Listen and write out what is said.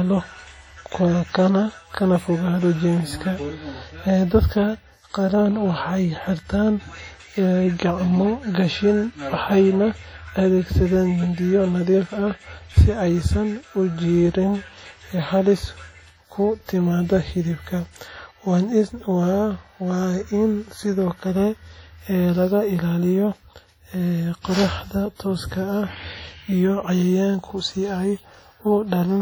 kana fogaado jeermis. Dadka qalaa waxay xiraan gacmo gashi, waxayna adeegsadaan mindiyo nadiif ah si aysan u jirin halis ku timaadda hilibka. Waa in sidoo kale laga ilaaliyaa qorraxda tooska ah iyo cayayaanka si aanay u dhalin